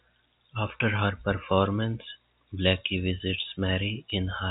After her performance, Blackie visits Mary in her